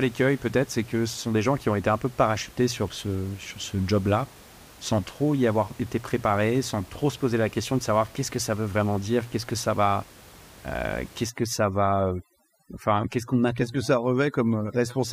écueil peut-être, c'est que ce sont des gens qui ont été un peu parachutés sur ce, sur ce job-là, sans trop y avoir été préparés, sans trop se poser la question de savoir qu'est-ce que ça veut vraiment dire, qu'est-ce que ça va, euh, qu'est-ce que ça va euh, Enfin, qu'est-ce qu'on a Qu'est-ce que ça revêt comme euh,